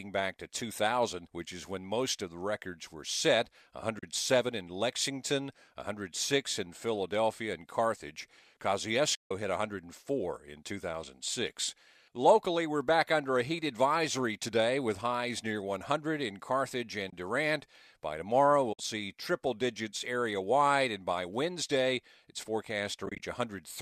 back to 2000, which is when most of the records were set 107 in Lexington, 106 in Philadelphia and Carthage. Kosciusko hit 104 in 2006. Locally, we're back under a heat advisory today with highs near 100 in Carthage and Durant. By tomorrow, we'll see triple digits area wide, and by Wednesday, it's forecast to reach 103